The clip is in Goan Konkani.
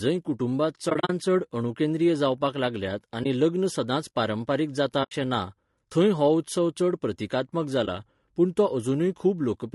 जंय कुटुंबां चडांत चड अणुकेंद्रीय जावपाक लागल्यात आनी लग्न सदांच पारंपारीक जाता अशें ना, थंय हो उत्सव चड प्रतिकात्मक जाला, पूण तो अजुनय खूब लोकप्रिय